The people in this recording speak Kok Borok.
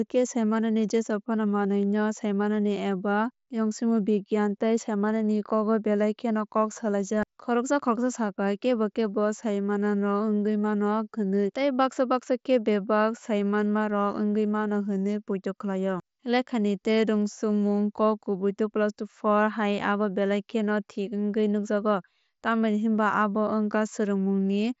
khe saimanmani jesa phano manwi no saimanmani abo yungsimung bigyaan tei saimanmani kok o belai kheno kok salaijak. Khoroksa khoroksa sakha kebo kebo saimanmarok wngwi mano hwnwi tei baksa baksa khe bebak saimanmarok wngwi mano hwnwi poito khlaio. Lekhani tei rungsunk mung kok kubui 2 plus 2 to 4 hai abo belai kheno thik hwnwi nukjago tamni hwnba abo wngkha surungmungni